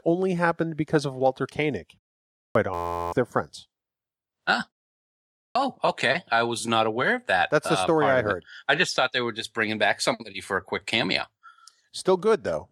only happened because of Walter Koenig, quite honestly, they're friends. Ah, Oh, okay. I was not aware of that. That's the uh, story I heard. I just thought they were just bringing back somebody for a quick cameo. Still good though.